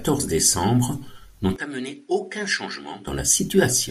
quatorze décembre n’ont amené aucun changement dans la situation.